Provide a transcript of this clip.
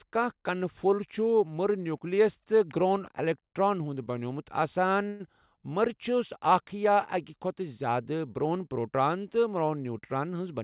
کانٛہہ کنہٕ پھۆل چھُ مٕرٕ نیوکلٔس تہٕ گرٛۆن الیکٹران ہُنٛد بَنیومُت آسان مٕرِ چھَس اَکھ یا اَکہِ کھوتہٕ زیٛادٕ برٛۆن پؔروٹران تہٕ مرٛۆن نیوٹران ہٕنٛز